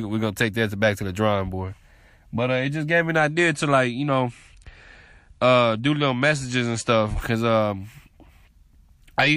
we're gonna take that back to the drawing board. But, uh, it just gave me an idea to like, you know, uh, do little messages and stuff. Cause, um, I,